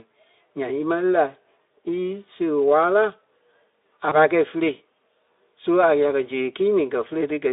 Nyaŋ í máŋ lí la íseɣe waa la a pai kɛ̀i fî-lei. So a ya kɛ̀ zeɣe kii-ni gɛ̀ fî-le ti gɛ